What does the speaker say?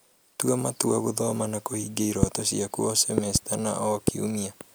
Tua matua gũthoma na kũhingia iroto ciaku o,semesta na o,kiumia